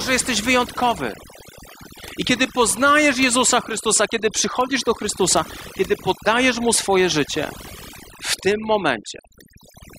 że jesteś wyjątkowy. I kiedy poznajesz Jezusa Chrystusa, kiedy przychodzisz do Chrystusa, kiedy podajesz mu swoje życie, w tym momencie,